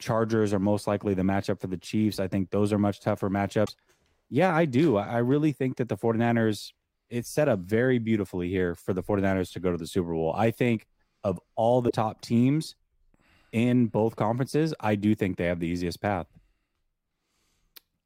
Chargers are most likely the matchup for the Chiefs. I think those are much tougher matchups. Yeah, I do. I really think that the 49ers, it's set up very beautifully here for the 49ers to go to the Super Bowl. I think of all the top teams in both conferences, I do think they have the easiest path.